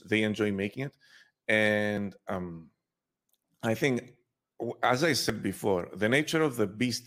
they enjoy making it. And um, I think, as I said before, the nature of the beast